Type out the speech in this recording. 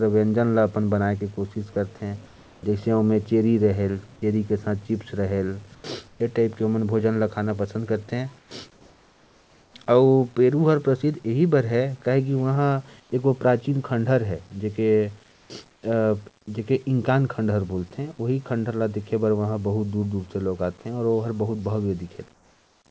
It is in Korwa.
बनाना भी पसंद करते हैं, जैसे चेरी, सेब के साथ। और वहां एक खंडहर है, जिसे इनकार खंडहर कहा जाता है, जो देखने के लिए बहुत लोग बाहर से आते हैं।